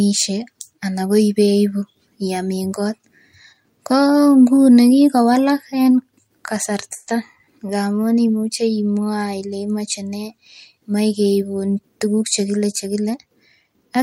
anan ibeibu iam en kot ko inguni kikowalakak kasarta ndamuun imuche imwaa Ile imoche nee , imochekeibun nee tuguk chekiome, chekile,